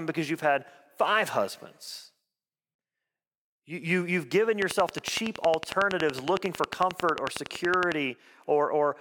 because you've had five husbands. You, you, you've given yourself to cheap alternatives looking for comfort or security or, or,